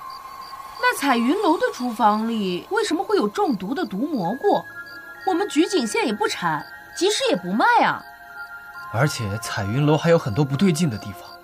那彩云楼的厨房里为什么会有中毒的毒蘑菇？我们局景县也不产，集市也不卖啊。而且彩云楼还有很多不对劲的地方，